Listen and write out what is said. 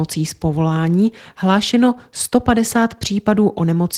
nemocí z povolání hlášeno 150 případů onemocnění